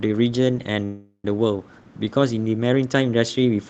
the region and the world because in the maritime industry we